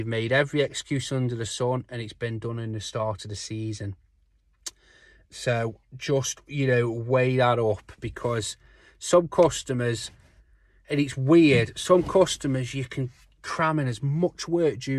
made every excuse under the sun and it's been done in the start of the season so just you know weigh that up because some customers and it's weird some customers you can cram in as much work during